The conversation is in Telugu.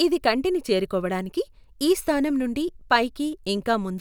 ఇది కంటిని చేరుకోవడానికి ఈ స్థానం నుండి పైకి ఇంకా